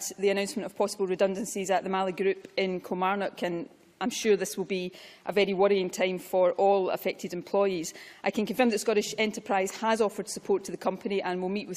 the announcement of possible redundancies at the Mali Group in Kilmarnock and I'm sure this will be a very worrying time for all affected employees. I can confirm that Scottish Enterprise has offered support to the company and will meet with